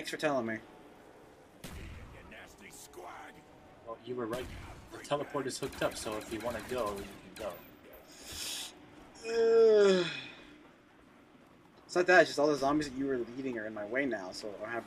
for telling me. Well, you were right. The teleport is hooked up, so if you want to go, you can go. it's not that, it's just all the zombies that you were leading are in my way now, so I'm having...